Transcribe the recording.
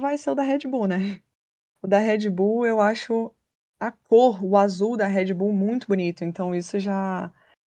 vai ser o da Red Bull, né. O da Red Bull eu acho a cor, o azul da Red Bull muito bonito, então isso já